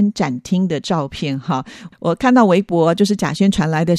展厅的照片。哈，我看到微博就是贾轩传来的